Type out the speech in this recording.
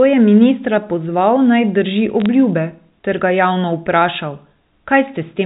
je ministra pozval, naj drži obljube, ter ga javno vprašal: "Kaj ste s tem